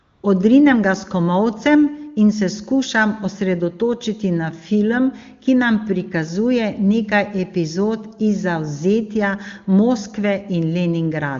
Odrinem ga s komolcem in se skušam osredotočiti na film, ki nam prikazuje nekaj epizod iz zavzetja Moskve in Leningrada.